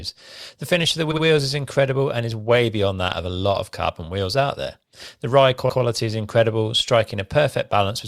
The finish of the wheels is incredible and is way beyond that of a lot of carbon wheels out there. The rye quality is incredible, striking a perfect balance